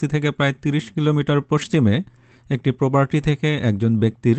থেকে প্রায় তিরিশ কিলোমিটার পশ্চিমে একটি প্রপার্টি থেকে একজন ব্যক্তির